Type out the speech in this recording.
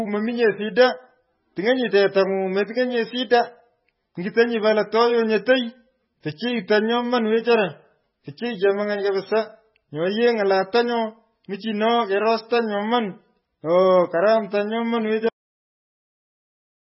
mominye sida tuny’onyi tetang’u meting’onyinye shida. ingitenyi pat lo toyo onyotei. Pichiy tany nyoman wechora. pichiy chemuny’any kabisa. Nyo yee. Ny’ala tanyoo michino keros tany nyoman. Oo karom tany nyopman wechara